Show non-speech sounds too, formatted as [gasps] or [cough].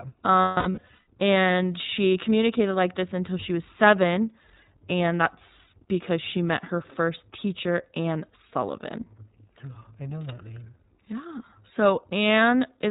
um and she communicated like this until she was seven and that's because she met her first teacher anne sullivan [gasps] i know that name yeah so anne is